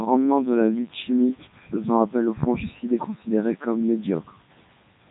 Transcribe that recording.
rendement de la lutte chimique faisant appel aux fongicides est considéré comme médiocre.